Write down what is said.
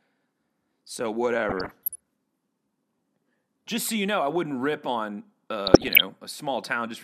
So whatever. Just so you know, I wouldn't rip on, uh, you know, a small town just for